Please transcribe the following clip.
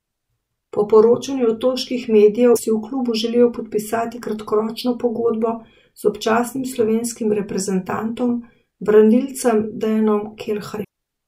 Po poročanju otoških medijev si v klubu želijo podpisati kratkoročno pogodbo z občasnim slovenskim reprezentantom, branilcem Dejanom Kelharjem.